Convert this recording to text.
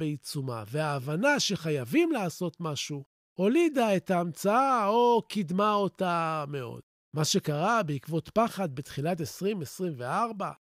בעיצומה, וההבנה שחייבים לעשות משהו הולידה את ההמצאה או קידמה אותה מאוד. מה שקרה בעקבות פחד בתחילת 2024,